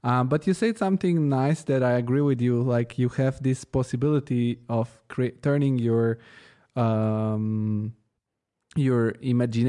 um, but you said something nice that i agree with you like you have this possibility of cre- turning your um, your imagination